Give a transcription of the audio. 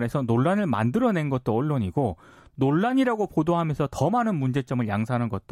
말해서 논란을 만들어낸 것도 언론이고 논란이라고 보도하면서 더 많은 문제점을 양산한 것도